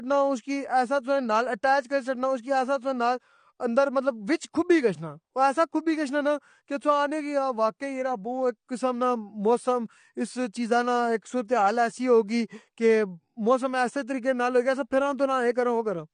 چھڈنا، اس کی ایسا توساں نے نال اٹیچ کری چھڈنا ، اس کی ایسا تُسا نال اندر مطلب وچ کھوبی غچنا، اور ایسا خوبی غچنا نا کی تُساں انائی کی واقعی نا باؤں ایک قسم نا موسم اس چیزاں نا -صوراتحال ایسی ہو گئی کے موسم ایسے طریقے نآل ہو گئی پھراں ٹوراں اے کراں یا او کراں